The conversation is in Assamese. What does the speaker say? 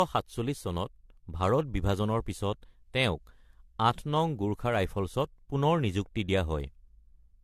চনত ভাৰত বিভাজনৰ পিছত তেওঁক ৮ নং গোৰ্খা ৰাইফলছত পুনৰ নিযুক্তি দিয়া হয়।